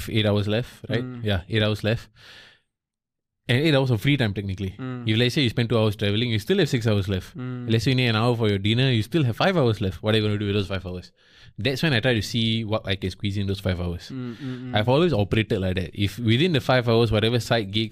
eight hours left, right? Mm. Yeah, eight hours left. And eight hours of free time, technically. Mm. If let's say you spend two hours traveling, you still have six hours left. Mm. Let's say you need an hour for your dinner, you still have five hours left. What are you going to do with those five hours? That's when I try to see what I can squeeze in those five hours. Mm-hmm. I've always operated like that. If within the five hours, whatever side gigs